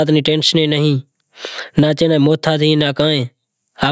ٹینشن ئی نائیں کے ناں محتاج نتھی آپرو